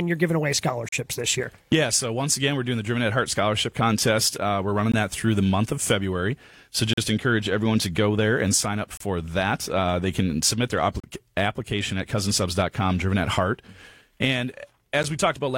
you're giving away scholarships this year. Yeah, so once again, we're doing the Driven at Heart Scholarship Contest. Uh, we're running that through the month of February. So just encourage everyone to go there and sign up for that. Uh, they can submit their application at cousinsubs.com, Driven at Heart. And as we talked about